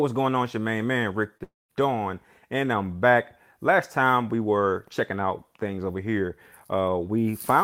what's going on? It's your main man, Rick Da Don, and I'm back. Last time we were checking out things over here. Uh, we finally